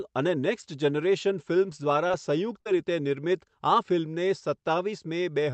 અને Next Generation Films દ્વારા સંયુક્ત રીતે નિર્મિત આ ફિલ્મને સત્તાવીસ મે, બે